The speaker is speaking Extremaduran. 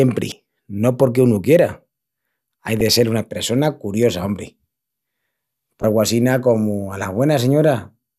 siempri, no porque unu quiera. Ai de sel una pressona curiosa, ombri. Pos algu assina comu: "Alas güenas, señora!